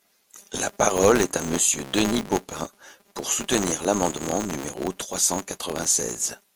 La parole est à Monsieur Denis Baupin, pour soutenir l’amendement numéro trois cent quatre-vingt-seize.